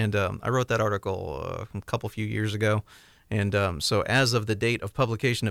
And um, I wrote that article uh, a couple few years ago. And um, so, as of the date of publication